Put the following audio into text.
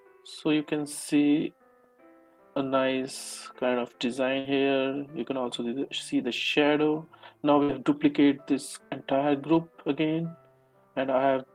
so you can see a nice kind of design here you can also see the shadow now we have duplicate this entire group again and I have